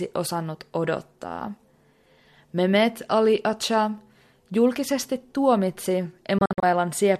osannut odottaa. Mehmet Ali Acha julkisesti tuomitsi Emanuelan